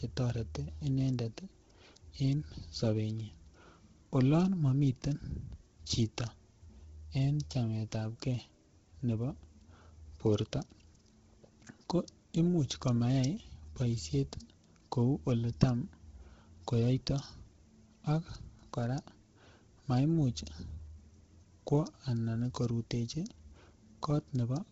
toreti inendet en sobenyin olon mamiten chito en chameetapgei nebo borto ko Imuch komayai boisiet kou Ole Tam koyoito ak kora maimuch kwo korutechi kot nebo